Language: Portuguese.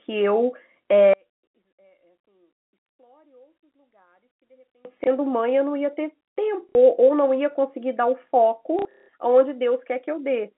que eu, é, es- é, é, assim, explore outros lugares que de repente, sendo mãe, eu não ia ter tempo ou ou não ia conseguir dar o foco aonde Deus quer que eu dê,